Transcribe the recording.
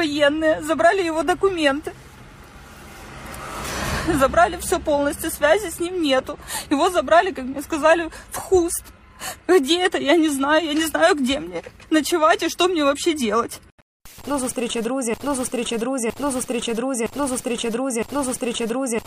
военные, забрали его документы. Забрали все полностью, связи с ним нету. Его забрали, как мне сказали, в хуст. Где это? Я не знаю. Я не знаю, где мне ночевать и что мне вообще делать. До зустрічі, друзі.